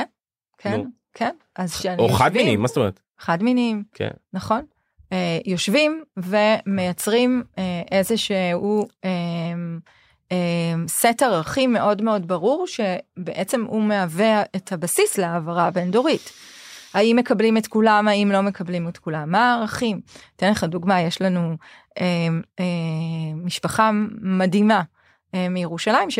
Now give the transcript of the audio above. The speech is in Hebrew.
כן. נו. כן, אז שאני... או חד מיניים, מה זאת אומרת? חד מיניים, כן. נכון. אה, יושבים ומייצרים אה, איזה שהוא אה, אמ, אה, אמ, סט ערכים מאוד מאוד ברור, שבעצם הוא מהווה את הבסיס להעברה הבין-דורית. האם מקבלים את כולם, האם לא מקבלים את כולם, מה הערכים? אתן לך דוגמה, יש לנו אה, אה, משפחה מדהימה. אה, מירושלים